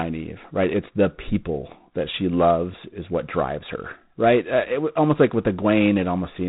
Nynaeve, right? It's the people that she loves is what drives her, right? Uh, it, almost like with Egwene, it almost